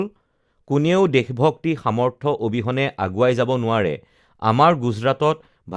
কোনেও দেশভক্তি, সামৰ্থ্য অবিহনে আগুৱাই যাব নোৱাৰে, আমাৰ গুজৰাটত